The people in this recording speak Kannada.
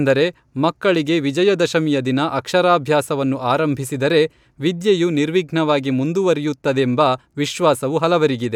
ಏಕೆಂದರೆ ಮಕ್ಕಳಿಗೆ ವಿಜಯದಶಮಿಯ ದಿನ ಅಕ್ಷರಾಭ್ಯಾಸವನ್ನು ಆರಂಭಿಸಿದರೆ ವಿದ್ಯೆಯು ನಿರ್ವಿಘ್ನವಾಗಿ ಮುಂದುವರೆಯುತ್ತದೆಂಬ, ವಿಶ್ವಾಸವು ಹಲವರಿಗಿದೆ